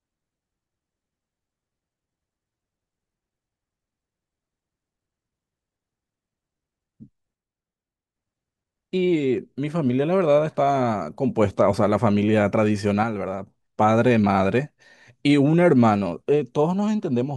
Y mi familia, la verdad, está compuesta, o sea, la familia tradicional, ¿verdad? Padre, madre y un hermano. Eh, todos nos entendemos